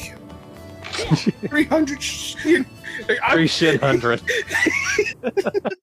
you. 300 sh- jillion I Three shit hundred.